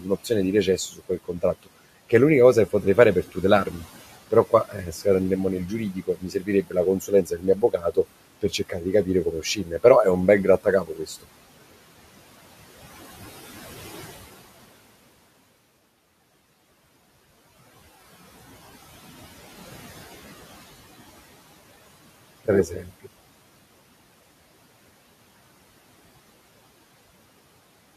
un'opzione di recesso su quel contratto, che è l'unica cosa che potrei fare per tutelarmi. Però qua eh, saremmo nel giuridico, mi servirebbe la consulenza del mio avvocato per cercare di capire come uscirne. Però è un bel grattacapo questo, per esempio.